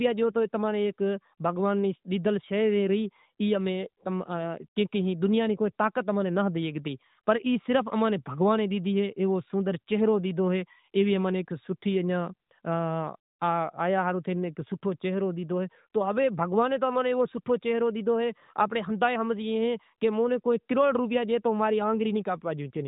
ورے ویسوں گاڈی تو اینے کرے لے وڑے ویسوں تو بئے روپیا بسی زائیں، گاڈی لئے وڑے ویسوں، ویسے وڑے گراہک ایوا ایوا آویں تو اینو ڈیوی زائوں، چائیں چائیں گراہک نا فون آویں کہ ماں نے گاڈی لینڑی اے تو گاڈی ایئاں ناں بھی لیورائے ڈیوں۔